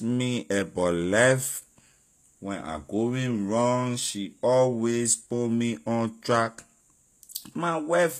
me about life when I going wrong she always put me on track my wife